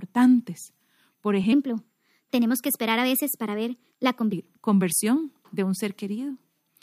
importantes. Por ejemplo, tenemos que esperar a veces para ver la conversión de un ser querido.